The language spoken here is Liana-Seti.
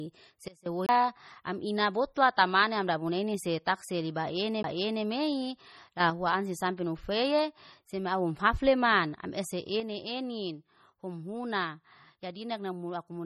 Se ese wohi am ina botu ata manem amdabu neine se tak seliba enemey. La hua ansis sampe nufeye, seme aum hafleman am ese ene enin hum huna. Ya dinak namul